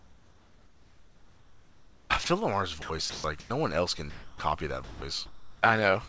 Uh, Phil LaMarr's voice like no one else can copy that voice. I know. I know.